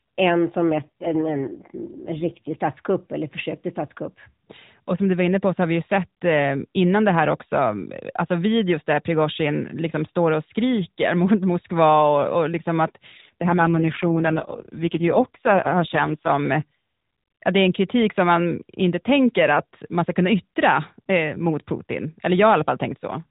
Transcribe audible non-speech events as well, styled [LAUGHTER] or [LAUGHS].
än som ett, en, en, en riktig statskupp eller försök till statskupp. Och som du var inne på så har vi ju sett eh, innan det här också, alltså videos där Prigozjin liksom står och skriker [LAUGHS] mot Moskva och, och liksom att det här med ammunitionen, vilket ju också har känts som ja, det är en kritik som man inte tänker att man ska kunna yttra eh, mot Putin. Eller jag har i alla fall tänkt så.